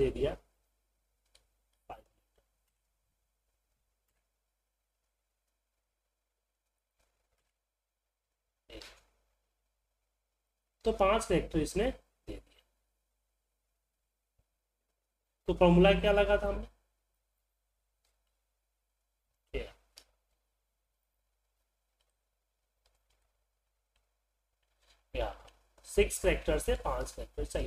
दे दिया तो पांच वेक्टर तो इसने दे दिया तो फॉर्मूला क्या लगा था हमने सिक्स वेक्टर से पांच वेक्टर चाहिए